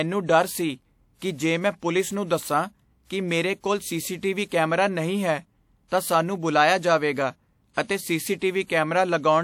ਮੈਨੂੰ ਡਰ ਸੀ ਕੀ ਜੇ ਮੈਂ ਪੁਲਿਸ ਨੂੰ ਦੱਸਾਂ ਕੀ ਮੇਰੇ ਕੋਲ ਸੀ.ਸੀ.ਟੀ.ਵੀ. ਕੈਮਰਾ ਨਹੀਂ ਹੈ ਤਾਂ ਸਾਨੂੰ ਬੁਲਾਇਆ ਜਾਵੇਗਾ ਅਤੇ ਸੀ.ਸੀ.ਟੀ.ਵੀ. ਕੈਮਰਾ ਲਗਾਉਣ